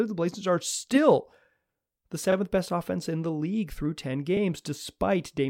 the Blazers are still the seventh best offense in the league through ten games, despite